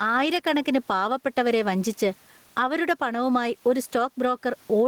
ആയിരക്കണക്കിന് പാവപ്പെട്ടവരെ വഞ്ചിച്ച് അവരുടെ പണവുമായി ഒരു സ്റ്റോക്ക് ബ്രോക്കര്‍